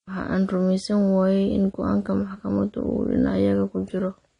Waxa aan rumaysan waayay in go’aanka maxkamaddu uu dhinacayaga ku jiro.